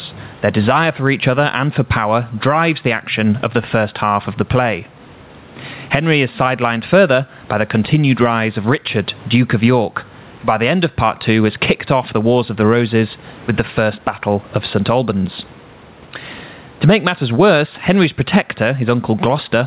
Their desire for each other and for power drives the action of the first half of the play. Henry is sidelined further by the continued rise of Richard, Duke of York, who by the end of part two is kicked off the Wars of the Roses with the First Battle of St Albans. To make matters worse, Henry's protector, his uncle Gloucester,